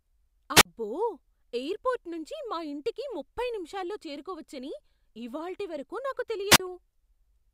అబ్బో! ఎయిర్పోర్ట్ నుంచి మా ఇంటికి ముప్పై నిమిషాల్లో చేరుకోవచ్చని ఇవాల్టి వరకు నాకు తెలియదు.